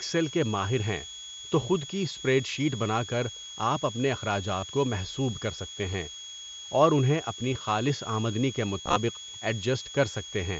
Excel کے ماہر ہیں تو خود کی اسپریڈشیٹ بنا کر آپ اپنے اخراجات کو محسوب کر سکتے ہیں اور انہیں اپنی خالص آمدنی کے مطابق ایڈجسٹ کر سکتے ہیں۔